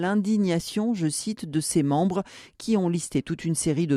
l'indignation, je cite, de ses membres qui ont listé toute une série de